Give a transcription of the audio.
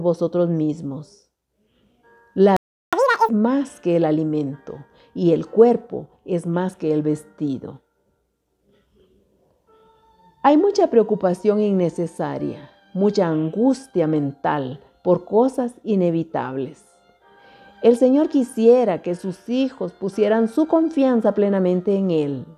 vosotros mismos. La vida es más que el alimento y el cuerpo es más que el vestido. Hay mucha preocupación innecesaria, mucha angustia mental por cosas inevitables. El Señor quisiera que sus hijos pusieran su confianza plenamente en Él.